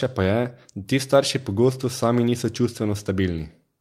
pa je, da ti starši pogosto sami niso čustveno stabilni.